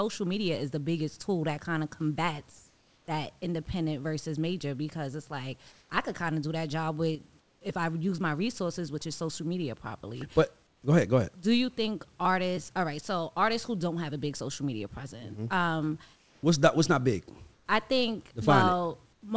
social media is the biggest tool that kind of combats that independent versus major because it's like I could kind of do that job with if I use my resources, which is social media properly. But go ahead, go ahead. Do you think artists? All right, so artists who don't have a big social media presence. Mm-hmm. Um, what's that? What's not big? I think Define well, it.